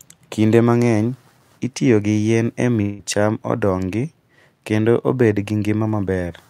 Kinde mang'eny, itiyo gi yien e cham odongi kendo obed gi ngima maber.